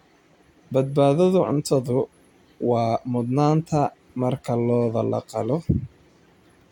Badbaadada cuntadu waa mudnaanta marka lo'da la qalo.